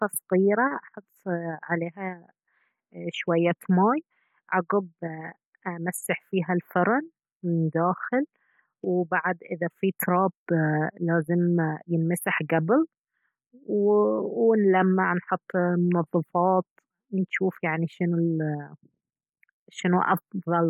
صغيرة احط عليها ايه شوية ماء عقب امسح فيها الفرن من داخل وبعد إذا في تراب لازم ينمسح قبل ونلمع نحط منظفات نشوف يعني شنو شنو افضل